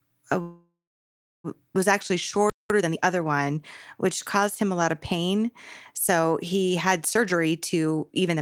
uh, was actually shorter than the other one, which caused him a lot of pain. So he had surgery to even them